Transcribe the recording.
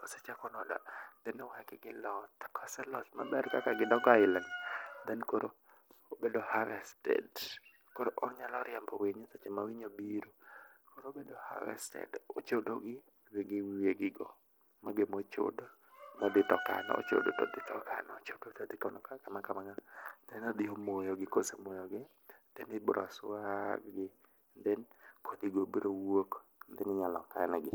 kosechako nuoyo doyo then owegi giloth. koseloth maber kaka gidongo aila ni then koro obedo harvested. koro onyalo riembo winyo seche ma winy obiro. obedo harvested, ochodo gi gi wiye gi go. mago ema ochodo to odhi ochodo to odhi to okano then odhi omoyo gi, kose moyo gi, then ibiro swag then kodhi go biro wuok then inyalo kan gi.